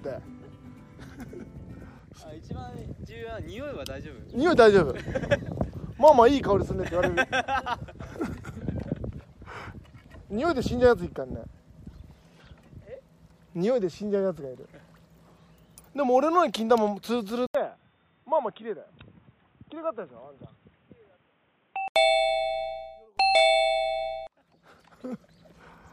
てて あ一番重要な匂いは大丈夫匂い大丈夫まあまあいい香りすんねって言われる 匂いで死んじゃうやついっかんね匂いで死んじゃうやつがいるでも俺のね金玉もツルツルでまあまあ綺麗だよ綺麗かったでしょあんた